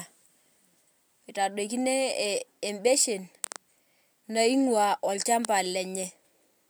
itadokino e embeshen naingwaa olchamba lenye .